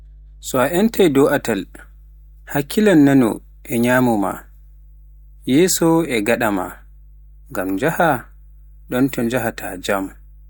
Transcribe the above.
so entai dow ataal, a hakkilan nanno, e nyamo maa, yeeso e gaɗa maa, ngam yahh ɗon to njahhata jam.